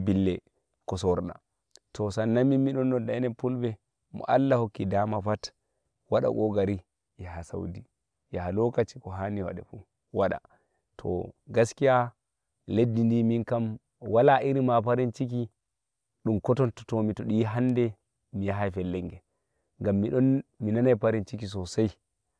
bille ko sorɗa to san nan miɗon nodda enen fulɓe mo Allah hokki dama pat waɗa kokari yaha saudi yaha lokaci ko hani waɗa fu waɗa to gaskiya leddi ndi minkam wala iri ma farinciki ɗum ko kotontotomi to ɗum yi handemi yahai fellel ngel ngam miɗon mi nanai farinciki sosai